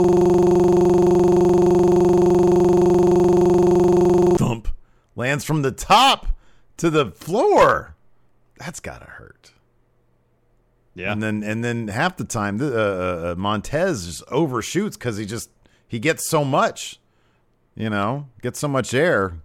Kofi thump, lands from the top to the floor. That's gotta hurt. Yeah. And then and then half the time, uh, uh, uh, Montez just overshoots because he just he gets so much, you know, gets so much air,